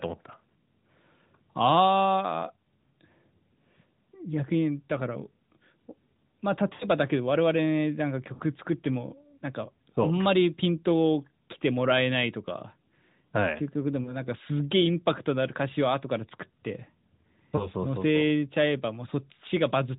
と思った。あー逆にだからまあ、ばだけど我々なんか曲作ってもなんかあんまりピント来てもらえないとか、はい、っていう曲でもなんかすげえインパクトのある歌詞を後から作ってそうそうそう載せちゃえばもうそっちがバズっ